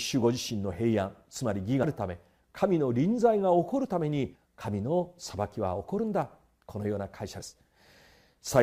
主ご自身の平安つまり義がるため神の臨在が起こるために神の裁きは起こるんだこのような解釈す最